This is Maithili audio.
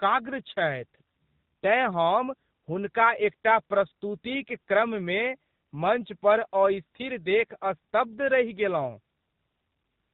एकाग्र छथि तेँ हम हुनका एकटा प्रस्तुतिक क्रममे मञ्च पर अस्थिर देखि स्तब्ध रहि गेलहुँ।